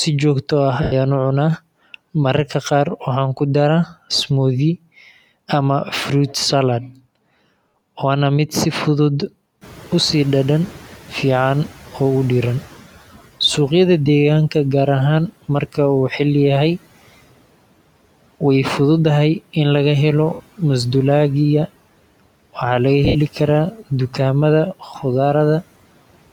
si joogto ah ayaan u cuno, mararka qaar waxaan ku daraa smoothie ama fruit salad, waana mid si fudud u sii dhadhan fiican oo u diirran. Suuqyada deegaanka, gaar ahaan marka uu xilli yahay, way fududahay in laga helo masduulaagiga. Waxaa laga heli karaa dukaamada khudradda